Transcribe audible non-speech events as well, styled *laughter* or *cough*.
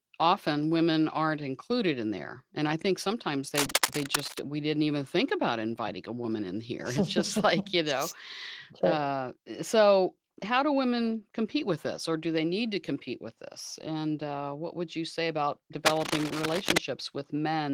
often, women aren't included in there. And I think sometimes they, they just, we didn't even think about inviting a woman in here. It's *laughs* just like, you know. *laughs* Sure. Uh, so, how do women compete with this, or do they need to compete with this? And uh, what would you say about developing relationships with men